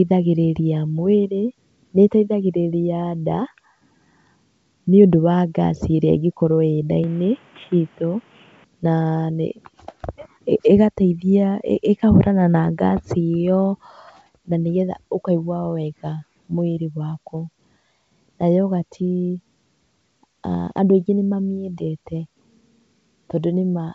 ĩteithagĩrĩria mwĩrĩ, nĩ ĩteithagĩrĩria nda, nĩ ũndũ wa gas ĩrĩa ingĩkorwo ĩ nda-inĩ citũ. Na ĩgateithia, ĩkahũrana na gas ĩyo, na nĩ getha ũkaigua wega mwĩrĩ waku. Na yoghurt andũ aingĩ nĩ mamĩendete, tondũ nĩ ma